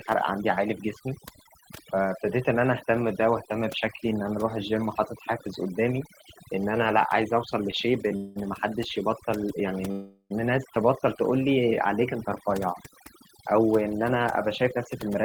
الحرق عندي عالي في جسمي فابتديت ان انا اهتم بده واهتم بشكلي ان انا اروح الجيم حاطط حافز قدامي ان انا لا عايز اوصل لشيب ان محدش يبطل يعني ان الناس تبطل تقول لي عليك انت رفيع او ان انا ابقى شايف نفسي في المرايه